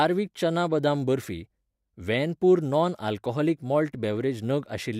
Chadwick चना बदाम बर्फी, Van Pur non alcoholic malt beverage नग आशिल्ल्या